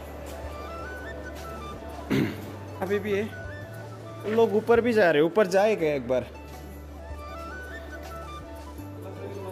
अभी भी है लोग ऊपर भी जा रहे हैं ऊपर जाए गए एक बार